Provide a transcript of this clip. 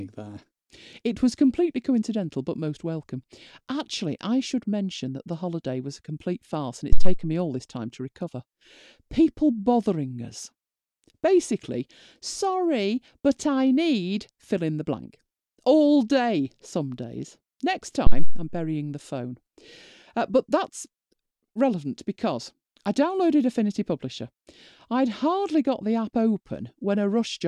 there. It was completely coincidental, but most welcome. Actually, I should mention that the holiday was a complete farce and it's taken me all this time to recover. People bothering us Basically, sorry, but I need fill in the blank. All day, some days. Next time, I'm burying the phone. Uh, but that's relevant because I downloaded Affinity Publisher. I'd hardly got the app open when a rush job